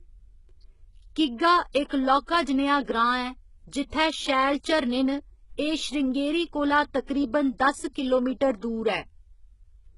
किग्गा इक लौह्‌‌‌का जनेहा ग्रांऽ ऐ, जित्थै शैल झरने न, एह्‌‌ श्रृँगेरी कोला तकरीबन दस किलोमीटर दूर ऐ।